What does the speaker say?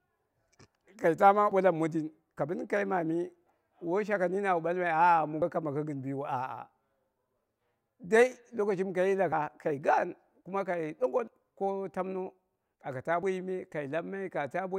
kai taama bo lau mondin, ka bɨni kai mami woi shaka mini au ɓalma mongo ka mako gɨn biu aa, dai lokoshi mɨ kai yilaka kai gaan kai ɗoko ko tamno aka taa boiyime kai labmai, kai taa boiyi